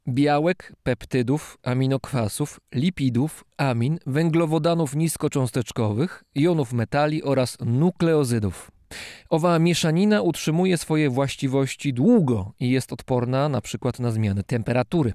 białek, peptydów, aminokwasów, lipidów, amin, węglowodanów niskocząsteczkowych, jonów metali oraz nukleozydów. Owa mieszanina utrzymuje swoje właściwości długo i jest odporna na przykład na zmiany temperatury.